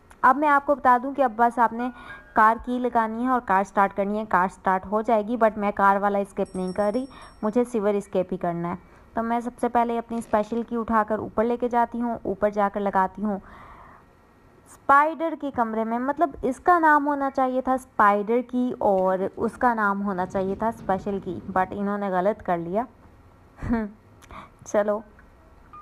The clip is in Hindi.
अब मैं आपको बता दूं कि अब बस आपने कार की लगानी है और कार स्टार्ट करनी है कार स्टार्ट हो जाएगी बट मैं कार वाला स्केप नहीं कर रही मुझे सिवर स्केप ही करना है तो मैं सबसे पहले अपनी स्पेशल की उठाकर ऊपर लेके जाती हूँ ऊपर जाकर लगाती हूँ स्पाइडर के कमरे में मतलब इसका नाम होना चाहिए था स्पाइडर की और उसका नाम होना चाहिए था स्पेशल की बट इन्होंने गलत कर लिया चलो